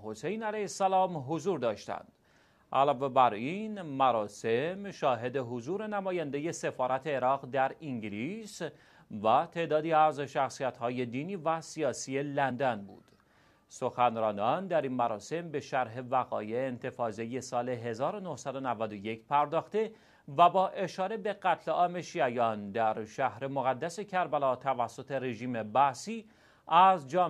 حسین علیه السلام حضور داشتند علاوه بر این مراسم شاهد حضور نماینده سفارت عراق در انگلیس و تعدادی از شخصیت دینی و سیاسی لندن بود. سخنرانان در این مراسم به شرح وقایع انتفاضه سال 1991 پرداخته و با اشاره به قتل عام شیعیان در شهر مقدس کربلا توسط رژیم بعثی از